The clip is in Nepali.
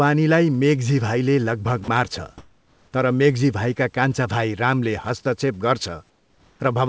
भवानीलाई मेघजी भाइले लगभग मार्छ, तर मेघजी भाइका कान्छा भाइ रामले हस्तक्षेप गर्छ र